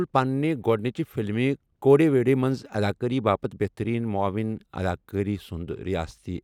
پنٛنہِ گۄڈنِچہِ فِلمہِ، كوُڈےوڈی منٛز اَداکٲری باپتھ بہتٔریٖن معوِن اَداکارٕ سُنٛد رِیٲستی